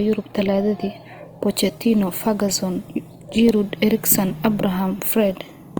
Yurub Talaadadii: Pochettino, Ferguson, Giroud, Eriksen, Abraham, Fred.